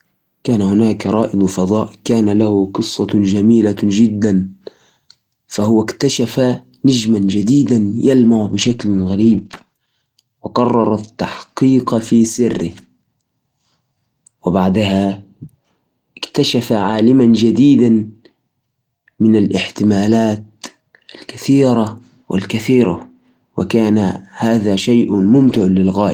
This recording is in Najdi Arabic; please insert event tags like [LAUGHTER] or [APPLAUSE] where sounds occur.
ذات مساء اكتشف رائد فضاء نجماً جديداً [NOISE] يلمع بشكل غريب قرر ان يوجه مركبة الفضائية ناحيته عشان يقرب ويشوف السالفة كل ما يقرب يحس كأن النجم يناديه بصوت ما يسمعه لكن يتفهمه اول ما وصل اكتشف انه ما هو نجم عادي بل بوابه لعالم ثاني مجهول